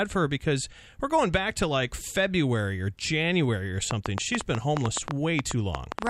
for her because we're going back to like february or january or something she's been homeless way too long